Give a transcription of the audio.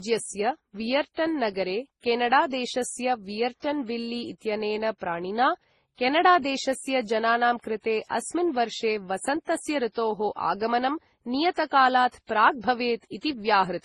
राज्यस्य वियर्टन् नगरे केनडादेशस्य वियर्टन् विल्ली इत्यनेन प्राणिना केनडादेशस्य जनानां कृते अस्मिन् वर्षे वसन्तस्य ऋतोः आगमनं नियतकालात् प्राक् भवेत् इति व्याहृतम्।